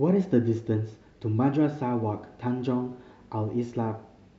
what is the distance to Madrasah Wak Tanjong Al